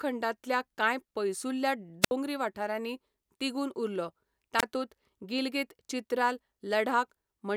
उपखंडांतल्या कांय पयसुल्ल्या दोंगरी वाठारांनी तिगून उरलो, तातूंत गिलगित, चित्राल, लडाख,